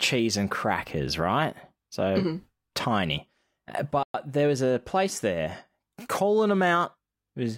cheese and crackers, right? So mm-hmm. tiny. Uh, but there was a place there calling them out. It was